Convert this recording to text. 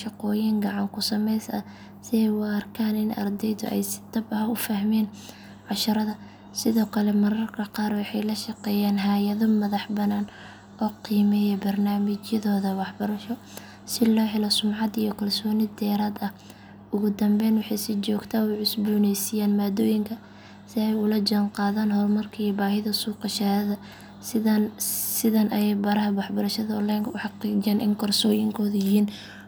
shaqooyin gacan ku samays ah si ay u arkaan in ardaydu ay si dhab ah u fahmeen casharrada. Sidoo kale mararka qaar waxay la shaqeeyaan hay’ado madax banaan oo qiimeeya barnaamijyadooda waxbarasho si loo helo sumcad iyo kalsooni dheeraad ah. Ugu dambayn waxay si joogto ah u cusboonaysiiyaan maaddooyinka si ay ula jaanqaadaan horumarka iyo baahida suuqa shaqada. Sidan ayay baraha waxbarashada online ka u xaqiijiyaan in koorsooyinkoodu yihiin kuwo tayo sare leh oo faa’iido leh.